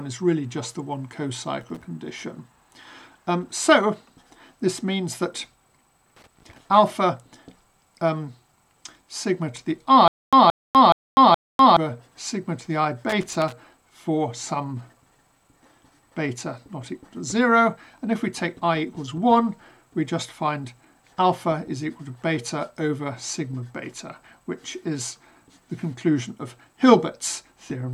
is really just the 1 co-cycle condition. Um, so this means that alpha um, sigma to the i over sigma to the i beta for some beta not equal to 0. And if we take i equals 1, we just find alpha is equal to beta over sigma beta, which is the conclusion of Hilbert's theorem